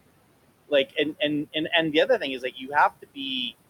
like and and and and the other thing is like you have to be